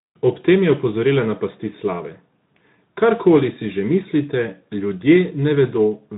Ob tem je opozorila na pasti slave: "Karkoli si že mislite, ljudje ne vedo